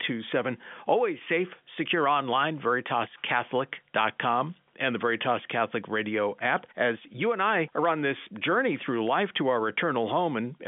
Always safe, secure online, veritascatholic.com and the Veritas Catholic Radio app as you and I are on this journey through life to our eternal home. And